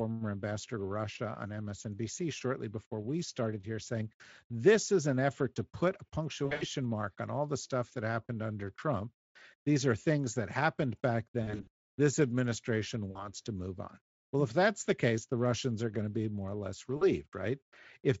former ambassador to Russia on MSNBC shortly before we started here, saying this is an effort to put a punctuation mark on all the stuff that happened under Trump. These are things that happened back then. This administration wants to move on. Well, if that's the case, the Russians are going to be more or less relieved, right? If